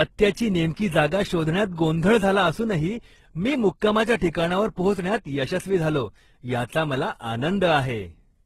पत्त्याची नेमकी जागा शोधण्यात गोंधळ झाला असूनही, मी मुक्कामाच्या ठिकाणावर पोहोचण्यात यशस्वी झालो याचा मला आनंद आहे.